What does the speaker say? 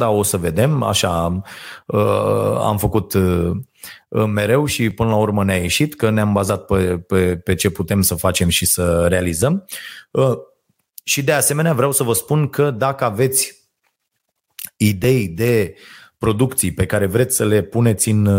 dar o să vedem, așa am, uh, am făcut uh, uh, mereu și până la urmă ne-a ieșit că ne-am bazat pe, pe, pe ce putem să facem și să realizăm. și de asemenea vreau să vă spun că dacă aveți idei de producții pe care vreți să le puneți în